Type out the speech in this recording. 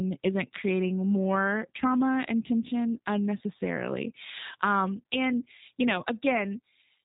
isn't creating more trauma and tension unnecessarily. Um, and, you know, again,